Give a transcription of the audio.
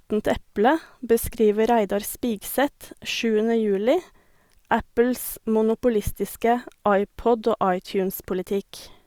råttent eple» beskriver Reidar Spigseth 7. juli Apples monopolistiske iPod- og iTunes-politikk.